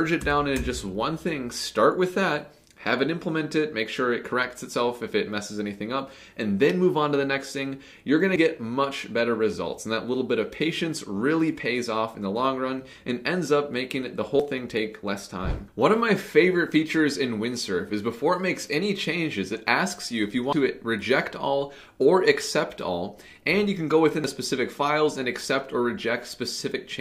it down into just one thing, start with that, have it implement it, make sure it corrects itself if it messes anything up, and then move on to the next thing, you're gonna get much better results. And that little bit of patience really pays off in the long run and ends up making the whole thing take less time. One of my favorite features in Windsurf is before it makes any changes, it asks you if you want to reject all or accept all, and you can go within the specific files and accept or reject specific